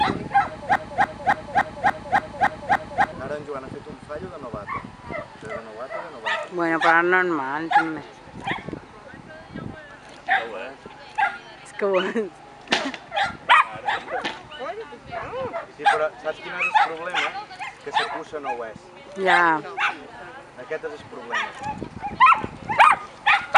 Bueno, para normal, dime. que vols. és. Sí, però saps quin és el problema? Que la puça no ho és. Ja. Aquest és el problema.